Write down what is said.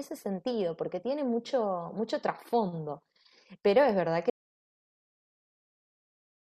ese sentido, porque tiene mucho, mucho trasfondo. Pero es verdad que